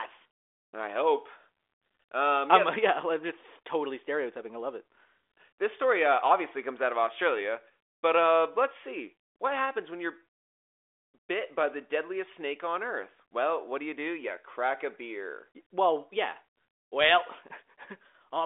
I hope. Um, yeah. I'm, yeah, I'm just totally stereotyping. I love it. This story uh, obviously comes out of Australia, but uh, let's see what happens when you're Bit by the deadliest snake on earth. Well, what do you do? You crack a beer. Well, yeah. Well, I'm